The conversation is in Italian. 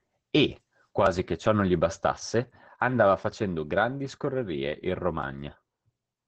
E, quasi che ciò non gli bastasse, andava facendo grandi scorrerie in Romagna.